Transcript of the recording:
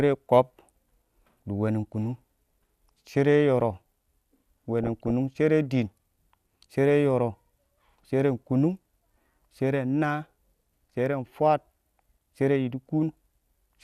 kɔb dɪ wɛnɛn kʊnʊng swere dɪɪn shɛrɛ yoro, sheren kʊnʊng, sheren naa, sheren fweed, shɛrɛ yiɪdɪkʊn,